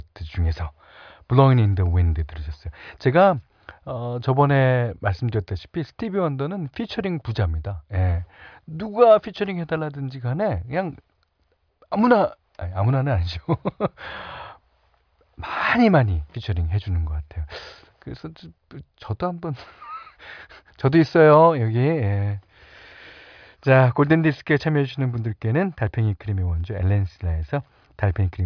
중에서 블로인 인더 윈드 들으셨어요. 제가 어, 저번에 말씀드렸다시피 스티비 원더는 피처링 부자입니다. 예. 누가 피처링 해달라든지 간에 그냥 아무나 아니, 아무나는 아니죠. 많이 많이 피처링 해주는 것 같아요. 그래서 저, 도 한번 저도 있어요 여기. 예. 자, 골든디스크에 참여해주시는 분들께는 달팽이 크림의 원조 엘렌슬라에서 달팽이 크림